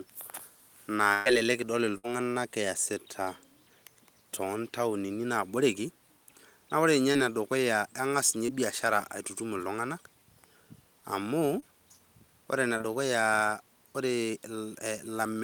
naa kelelek idol iltung'ana yasita too taonini naaboreki, naa ore ninye ene dukuya naa kang'as ninye biashara aitutum iltung'ana, amu. Ore ene dukuya ore ilamirak